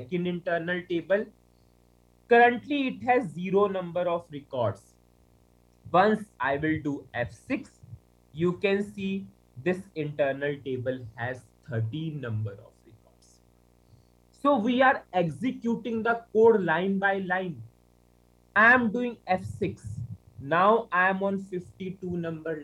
internal table, currently it has zero number of records. Once I will do F6, you can see this internal table has 13 number of records. So we are executing the code line by line. I am doing F6. Now I am on 52 number